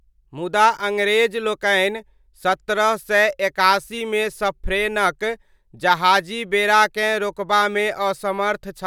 मुदा अङ्ग्रेजलोकनि सत्रह सय एकासीमे सफ्रेनक जहाजी बेड़ाकेँ रोकबामे असमर्थ